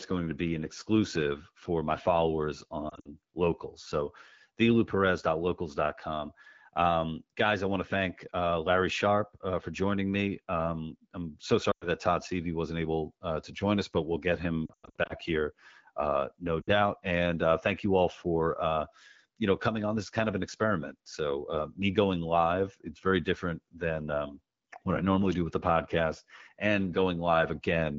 going to be an exclusive for my followers on locals. So, thelouperez.locals.com. Um, guys, I want to thank uh, Larry Sharpe uh, for joining me. Um, I'm so sorry that Todd Seavey wasn't able uh, to join us, but we'll get him uh, back here, uh, no doubt. And uh, thank you all for you know, coming on this is kind of an experiment. So uh, me going live, it's very different than um, what I normally do with the podcast, and going live again